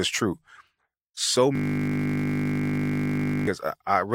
just true. So because I, I really